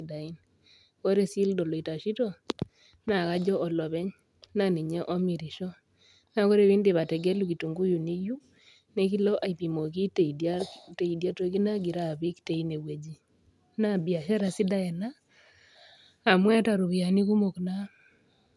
sidain ore si ele oitashito na kajo olopeny na ninye omirisho na ore pindip ategelu kitunguu niyeu nikilo aipimaki tidia toki nagira apik tinewueji na biashara sidai amu eeta ropiyani kumok kuna.